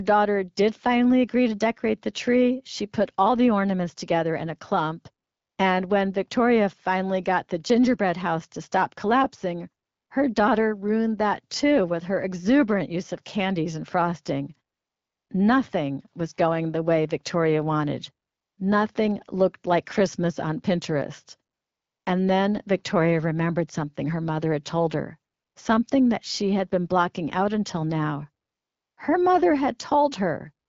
daughter did finally agree to decorate the tree, she put all the ornaments together in a clump. And when Victoria finally got the gingerbread house to stop collapsing, her daughter ruined that too with her exuberant use of candies and frosting. Nothing was going the way Victoria wanted. Nothing looked like Christmas on Pinterest. And then Victoria remembered something her mother had told her, something that she had been blocking out until now. Her mother had told her